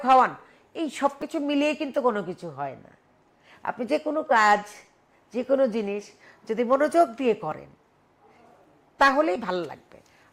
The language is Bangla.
খাওয়ান এই সব কিছু মিলিয়ে কিন্তু কোনো কিছু হয় না আপনি যে কোনো কাজ যে কোনো জিনিস যদি মনোযোগ দিয়ে করেন তাহলেই ভালো লাগবে